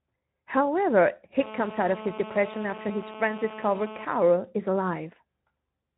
However, he comes out of his depression after his friends discover Kaoru is alive.